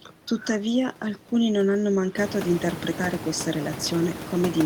Tuttavia alcuni non hanno mancato di interpretare questa relazione come di